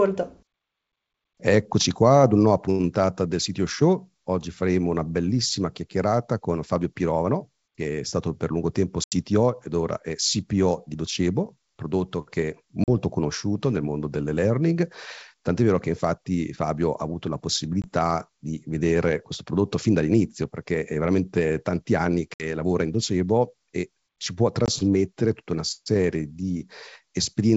ascolto! Eccoci qua ad una nuova puntata del Sitio Show. Oggi faremo una bellissima chiacchierata con Fabio Pirovano, che è stato per lungo tempo CTO ed ora è CPO di Docebo, prodotto che è molto conosciuto nel mondo delle learning. Tant'è vero che infatti Fabio ha avuto la possibilità di vedere questo prodotto fin dall'inizio, perché è veramente tanti anni che lavora in Docebo ci può trasmettere tutta una serie di esperienze